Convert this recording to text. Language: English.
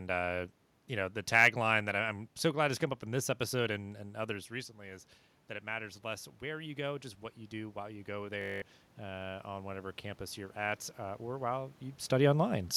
uh, you know the tagline that I'm so glad has come up in this episode and, and others recently is that it matters less where you go, just what you do while you go there uh, on whatever campus you're at uh, or while you study online.